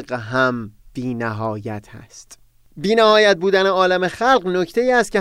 هم بینهایت هست بینهایت بودن عالم خلق نکته ای است که